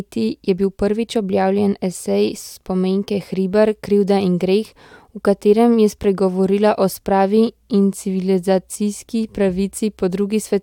leti je bil prvič objavljen esej Spomenke Hribar Krivda in greh, v katerem je spregovorila o spravi in civilizacijski pravici po drugi